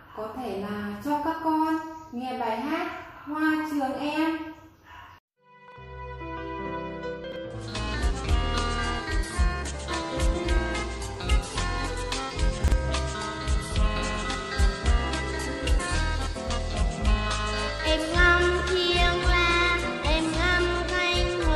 có thể là cho các con nghe bài hát Hoa trường em